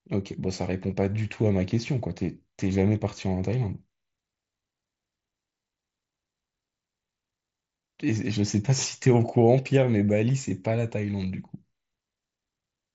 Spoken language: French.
Ok, bon, ça répond pas du tout à ma question, quoi. T'es t'es jamais parti en Thaïlande. Et je sais pas si t'es au courant, Pierre, mais Bali, c'est pas la Thaïlande du coup.